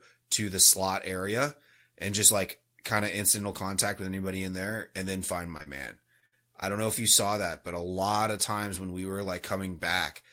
to the slot area and just like kind of incidental contact with anybody in there and then find my man. I don't know if you saw that, but a lot of times when we were like coming back,